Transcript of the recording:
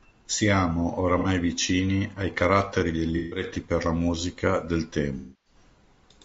Siamo ormai vicini ai caratteri dei libretti per musica del tempo.